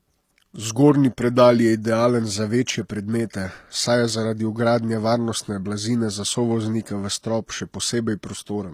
Zgornji predal je idealen za večje predmete, saj je zaradi vgradnje varnostne blazine za sovoznika v strop še posebej prostoren.